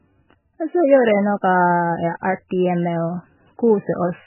Og så gjøre nokka, ja, artig hjemme, og kose oss.